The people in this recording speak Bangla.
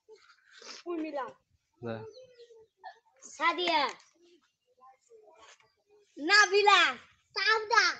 উর্মিলা যা সাদিয়া নাবিলা সাবদা